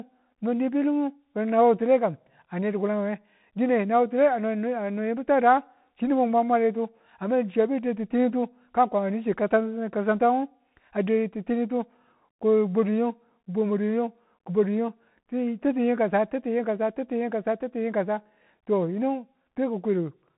mini biyilimbu naba kịtule ane dịkulan we dine naba ki̱tule ano- anon yimbu takada chi nibu ki mwalu mwaletu ajuya a chi a yabe dou titinitu kwama hishi ksantang ngu a dau titintu ki̱bwadu ying ki̱bwadu ying ki bwadu yin titiyin kaza titiying yin kaza titiying yin kaza to yinu beki kwidu